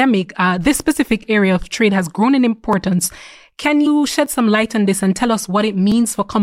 pandemic, uh, this specific area of trade has grown in importance. Can you shed some light on this and tell us what it means for